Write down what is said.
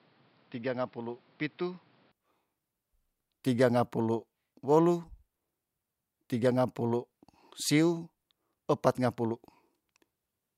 tigangapulu pitu, tigangapulu welu, tigangapulu siu, epatngapulu